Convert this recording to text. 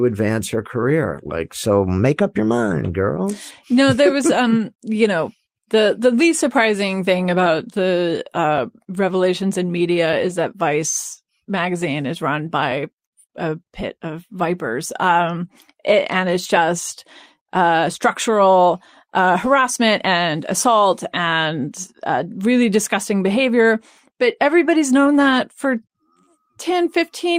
advance her career. Like, so make up your mind, girls. No, there was, um, you know, the the least surprising thing about the uh, revelations in media is that Vice magazine is run by a pit of vipers, um, it, and it's just uh, structural uh, harassment and assault and uh, really disgusting behavior. But everybody's known that for 10, 15